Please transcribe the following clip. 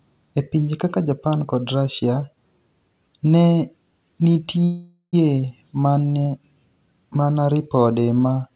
e pinije kaka Japani kod Russia, ni e niitie mania ripode ma